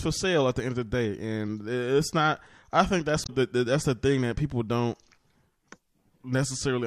for sale at the end of the day, and it's not. I think that's the, the that's the thing that people don't necessarily